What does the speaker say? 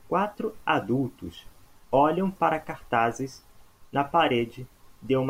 Quatro adultos olham para cartazes na parede de uma